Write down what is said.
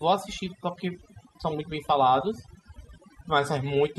vou assistir só porque são muito bem falados. Mas faz muito